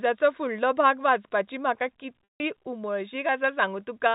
फुडलो भाग वाचपाची म्हाका कितली उमळशीक आसा सांगू तुका!